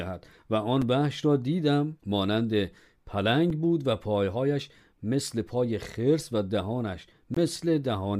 دهد و آن وحش را دیدم مانند پلنگ بود و پایهایش مثل پای خرس و دهانش مثل دهان